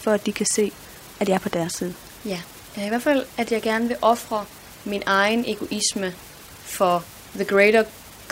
for at de kan se, at jeg er på deres side. Ja, i hvert fald, at jeg gerne vil ofre min egen egoisme for the greater